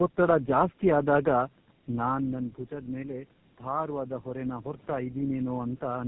ಒತ್ತಡ ಜಾಸ್ತಿ ಆದಾಗ, ನಾನ್ ನನ್ ಭುಜದ್ ಮೇಲೆ ಭಾರ್ವಾದ ಹೊರೆನ ಹೊರ್ತಾ ಇದ್ದೀನೇನೋ ಅಂತ